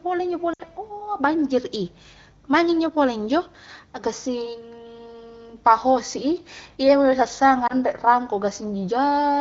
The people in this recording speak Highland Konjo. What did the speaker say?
pole njo pole oh banjir i maing injo pole njo agassing pahosi i iyamo njo sassanga anre rangko gassing jujaimi